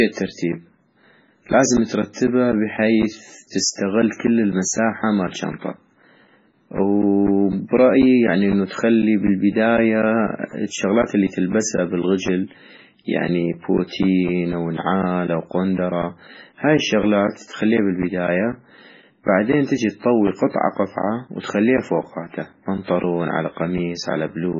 الترتيب، لازم ترتبا بحيث تستغل كل المساحة مال جنطة - وبرأيي يعني انو تخلي بالبداية يعني الشغلات الي تلبسا بالغجل، يعني بوتين او نعال او قوندرة، هاي الشغلات تخليها بالبداية - بعدين تجي اتطوي قطعة قطعة وتخليها فوقاتا، بنطرون على قميس على بلوز